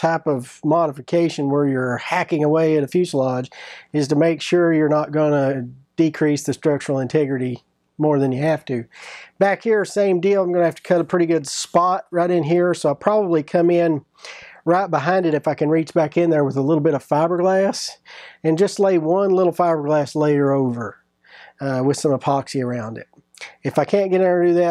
type of modification where you're hacking away at a fuselage, is to make sure you're not going to decrease the structural integrity more than you have to. Back here, same deal. I'm going to have to cut a pretty good spot right in here, so I'll probably come in right behind it if I can reach back in there with a little bit of fiberglass and just lay one little fiberglass layer over uh, with some epoxy around it. If I can't get under that,